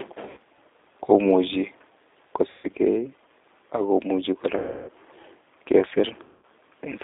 komuchi kosirkei ak komuchi kora kesir en